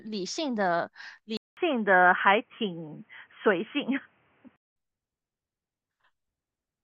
理性的，理性的还挺随性。